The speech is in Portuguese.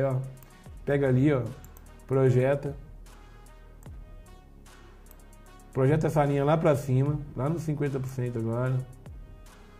ó. Pega ali, ó. Projeta. Projeta essa linha lá pra cima. Lá no 50% agora.